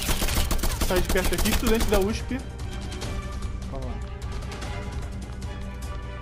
Sai de perto aqui, estudante da USP.